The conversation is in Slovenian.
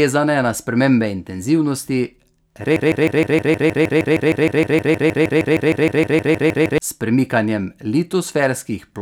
vezane na spremembe intenzivnosti s premikanjem litosferskih